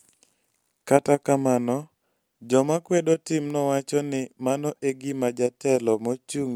Kata kamano, joma kwedo timno wacho ni mano e gima jatelo mochung'